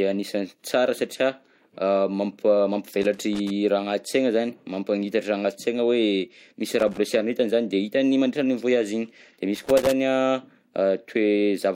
anisan'ny tsara satria a, mampa- mampivelatry raha agnaty saigna zany, mampagnitatra agnaty saina hoe misy raha mbola sy ary hitany zany de hitany mandritra an'iny voyage iny, de misy koa zany toe-javatra